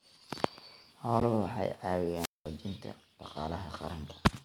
Xooluhu waxay ka caawiyaan xoojinta dhaqaalaha qaranka.